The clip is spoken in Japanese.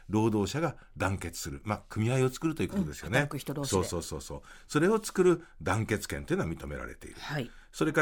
労働者が団結する。まあ、組合を作るということですよね。うん、そうそうそうそう。それを作る団結権というのは認められている。はい、それか